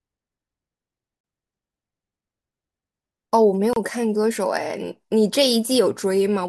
哦，我没有看歌手哎，你你这一季有追吗？